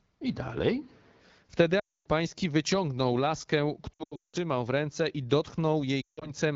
I dalej? Wtedy pański wyciągnął laskę, którą trzymał w ręce i dotknął jej końcem